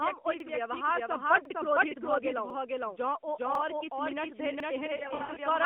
हम ओहि व्यक्तिक व्यवहारसँ बड्ड क्रोधित भऽ गेलहुँ। जौं ओ आओर किछु मिनट धरि एहन व्यवहार करत